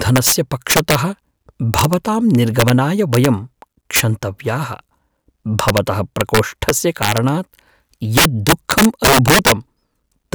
पक्षतः भवतां निर्गमनाय वयं क्षन्तव्याः, भवतः प्रकोष्ठस्य कारणात् यद्दुःखम् अनुभूतं